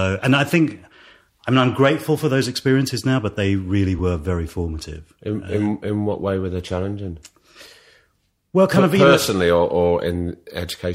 and I think I mean, I'm grateful for those experiences now, but they really were very formative. In, uh, in, in what way were they challenging? Well, kind but of personally or, or in educationally.